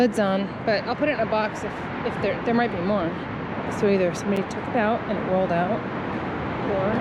Lid's on, but I'll put it in a box if, if there, there might be more. So either somebody took it out and it rolled out,